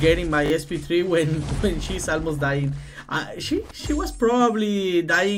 getting my SP3 when, when she's almost dying. Uh, she she was probably dying